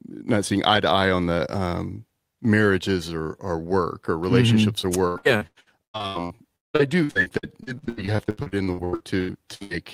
not seeing eye to eye on the um, marriages or, or work or mm-hmm. relationships mm-hmm. or work. Yeah. Um, but I do think that that you have to put in the work to to make